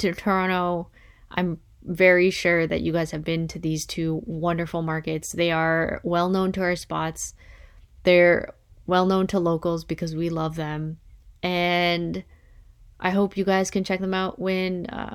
to Toronto, I'm very sure that you guys have been to these two wonderful markets. They are well known tourist spots. They're well known to locals because we love them. And I hope you guys can check them out when uh,